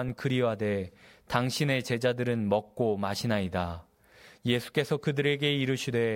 그리하되 당신의 제자들은 먹고 마시나이다. 예수께서 그들에게 이르시되